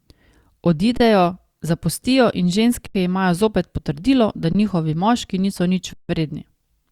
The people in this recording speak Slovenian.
Odidejo, zapustijo in ženske imajo zopet potrdilo, da njihovi moški niso nič vredni.